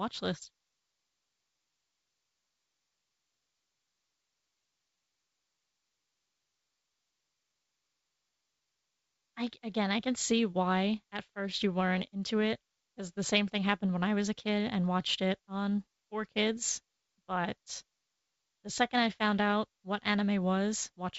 watch list. I again, I can see why at first you weren't into it because the same thing happened when I was a kid and watched it on Four Kids. But the second I found out what anime was, watching